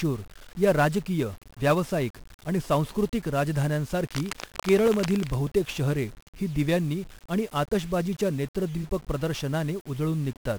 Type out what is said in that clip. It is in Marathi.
त्रिशूर या राजकीय, व्यावसायिक आणि सांस्कृतिक राजधान्यांसारखी केरळमधील बहुतेक शहरे ही दिव्यांनी आणि आतषबाजीच्या नेत्रदीपक प्रदर्शनाने उजळून निघतात.